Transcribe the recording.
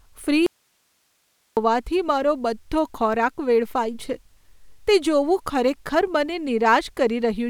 fridge હોવાથી મારો બધો ખોરાક વેડફાય છે તે જોવું ખરેખર મને નિરાશ કરી રહ્યું